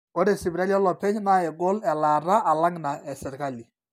ore sipitali olopeny naa egol elaata alang ina esirkali